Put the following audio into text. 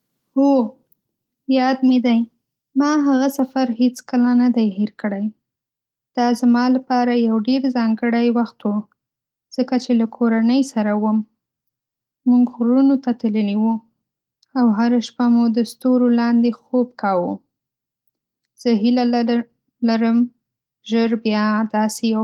هو، یاد مې دی، ما هغه سفر هېڅ کله نه دی هېر کړی. دا زما لپاره یو ډېر ځانګړی وخت و، ځکه چې له کورنۍ سره وم. موږ غرونو ته تللي وو، او هره شپه مو د ستورو لاندې خوب کاوه. زه هیله لرم ژر بیا داسې یو